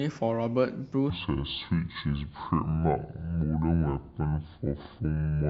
for Robert Bruce had switched his trademark weapon for foam